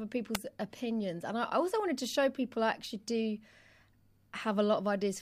other people's opinions. And I, I also wanted to show people I actually do have a lot of ideas